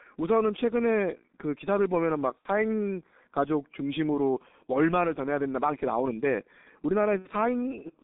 우선은 최근에 그 기사들 보면은 막사인 가족 중심으로 뭐 얼마를 더 내야 된다 막 이렇게 나오는데 우리나라에서 사인